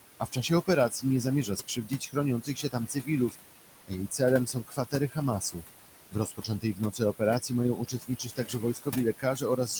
a w czasie operacji nie zamierza skrzywdzić chroniących się tam cywilów, a jej celem są kwatery Hamasu – w rozpoczętej w nocy operacji mają uczestniczyć także wojskowi lekarze oraz